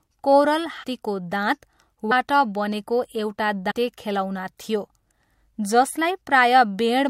कोरल हात्तीको दाँत हड्डीबाट बनेको एउटा दाँते खेलौना थियो, जसलाई प्रायः बेँडमा